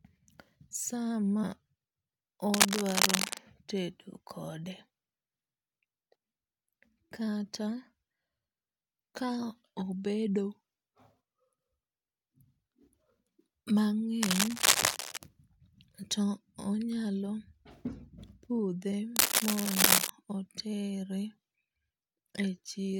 sama odwaro tedo kode. Kata ka obedo mang'eny to onyalo pudhe mondo otere echiro